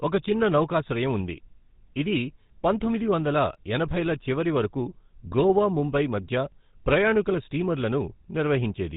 ఒక చిన్న నౌకాశ్రయం ఉంది, ఇది పంతొమ్మిది వందల ఎనభైల చివరి వరకు గోవా, ముంబై మధ్య ప్రయాణీకుల స్టీమర్లను నిర్వహించేది.